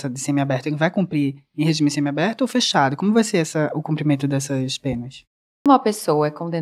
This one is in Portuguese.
de semiaberto? Ele vai cumprir em regime semiaberto ou fechado? Como vai ser essa, o cumprimento dessas penas? uma pessoa é